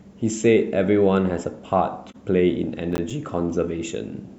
he said everyone has a part to play in energy conservation